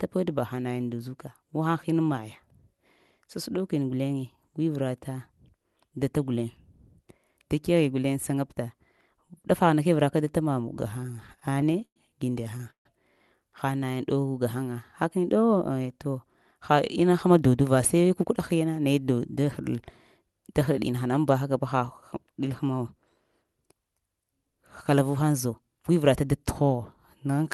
tapa weɗ ba, ha nayiŋ dozu ka, guhəŋ hin aŋ maya, sasəɗokin guleŋe, gui vərata data guleŋ, da keghi guleŋ saŋabta dafaghna ke vəraka data mamo gahaŋ ow ane gi ndahəŋ ha dnayiŋ ɗowu gaghaya hakəni ɗowo? Ai to ha in həma dod va sai kukəɗa hiyana naye dod-da da həɗi inahana aŋ ba haka ba həm ɗil həmawo kalavuhən zoo gui vərata data tə hogho nəgh